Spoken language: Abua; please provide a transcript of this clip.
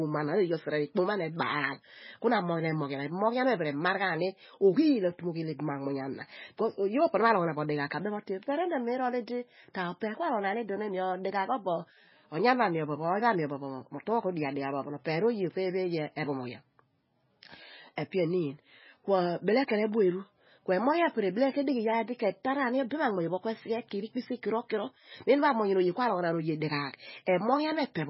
mo eserere ephomoghian pho ephen pho re maar ghaai ogheel atum ogheel ibam anmunny ana kuos oye pho opo pho na aloghanaan bo dighaagh ka bam teh epeer mem irol di opeer ku loghaian obo onyani pha mi opho oony pha mi opho mu mgha odighi odighi adighaagh pho ophon pho epe eniin bile khen ephomoghian pho epe pho re tura ghaani ibam amuuny ke bighe eqhi rikpisi kiro kiro men di na ephomoghian oye ku aloghonaan oye dighaagh